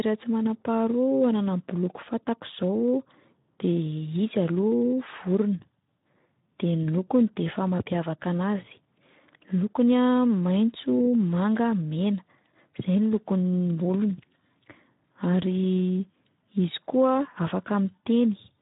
toetra tsy manam-paharoa ananan'ny boloky fantako izao de izy aloha vorona, de ny lokony de efa mampiavaka anazy, ny lokony a maitso, manga, mena, zay no lokom- bolony ary izy koa afaka miteny,